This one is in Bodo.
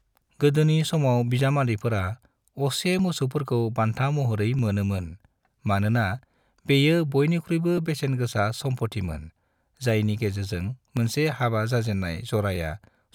गोदोनि समाव बिजामादैफोरा असे मोसौफोरखौ बान्था महरै मोनोमोन, मानोना बेयो बयनिख्रुयबो बेसेन गोसा समफथिमोन जायनि गेजेरजों मोनसे हाबा जाजेन्राय जराया